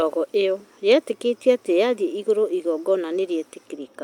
Ndogo ĩyo yetĩkĩtio atĩ yathiĩ igũrũ igongona nĩrĩgwĩtĩkĩrĩka